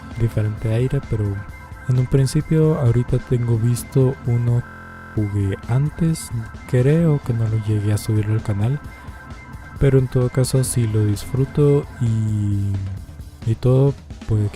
diferente aire, pero en un principio ahorita tengo visto uno jugué antes, creo que no lo llegué a subir al canal pero en todo caso, si lo disfruto y, y todo, puede que